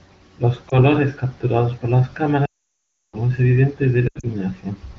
Los colores capturados por las cámaras como es evidente, de la iluminación.